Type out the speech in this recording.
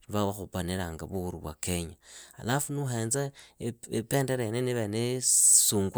lwa vakhupaniranga vuhuru vya kenya. Alafu nuuhenza ipendera yene niivere nisungwanga